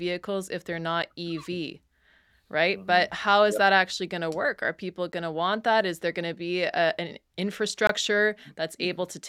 vehicles if they're not EV right? Mm-hmm. But how is yep. that actually going to work? Are people going to want that? Is there going to be a, an infrastructure that's mm-hmm. able to